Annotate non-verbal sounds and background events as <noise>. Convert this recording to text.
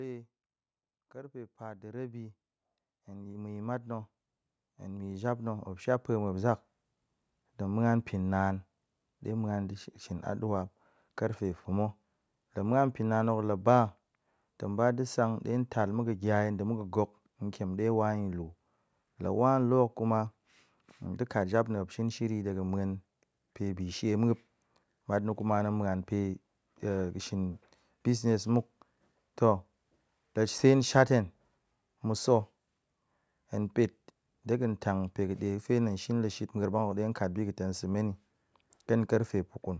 le, karfe pat ndirebi hen mi me matna̱, hen mi jap na̱, muop shap pua muop zak, tong muan pin naan ɗe muan ni di shin shin adua karfe pa̱ma̱, la muan pin naan hok la ba, tong ba ɗe san ɗe tal mu ga̱ gya ɗe mu ga̱ gok nkiem ɗe wa yi lu, la wa lu kuma, hen ɗe kat jap na̱ muop shin shiri ɗe ga̱n muan pe bi she muop, matna̱ kuma tong muan pe <hesitation> ga̱ shin busniess muk, to la seen shat hen mu sa̱, hen pet ɗe ga̱n tang pe ga̱fe ta̱n shin la shit ma̱er bang hok ɗe kat bi ga̱ tong sa̱ men ni ƙen karfe pa̱kun,